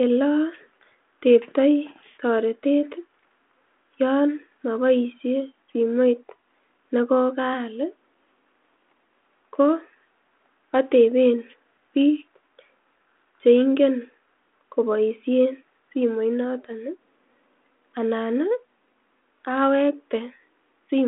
Elo teptoi toretet yon maboishe simoit nekokaal ko atepen biik cheingen koboisien simoit noton anan awekten